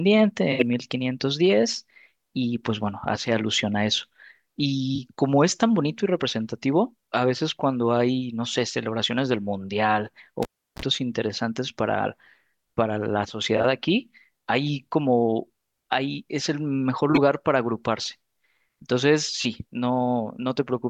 independiente en 1510 y pues bueno, hace alusión a eso. Y como es tan bonito y representativo, a veces cuando hay, no sé, celebraciones del mundial o eventos interesantes para, para la sociedad aquí, hay como, ahí es el mejor lugar para agruparse. Entonces, sí, no, no te preocupes